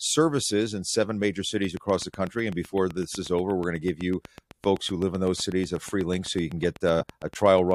services in seven major cities across the country. And before this is over, we're going to give you folks who live in those cities a free link so you can get uh, a trial run